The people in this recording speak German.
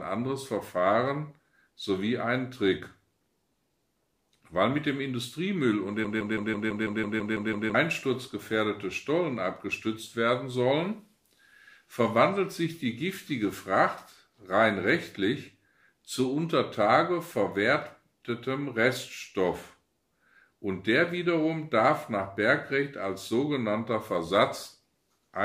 anderes Verfahren sowie einen Trick. Weil mit dem Industriemüll und den einsturzgefährdete Stollen abgestützt werden sollen, verwandelt sich die giftige Fracht rein rechtlich zu unter Tage verwertetem Reststoff. Und der wiederum darf nach Bergrecht als sogenannter Versatz